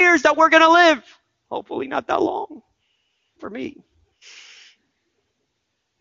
years that we're going to live. Hopefully, not that long for me.